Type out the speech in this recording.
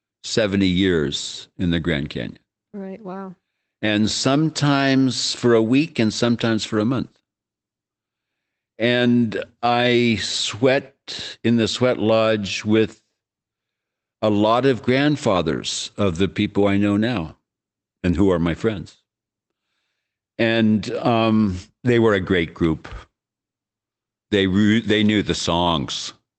seventy years in the Grand Canyon. Right. Wow. And sometimes for a week, and sometimes for a month. And I sweat in the sweat lodge with a lot of grandfathers of the people I know now and who are my friends. And um, they were a great group. They, re- they knew the songs